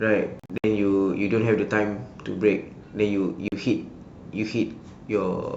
right then you you don't have the time to break then you you hit you hit your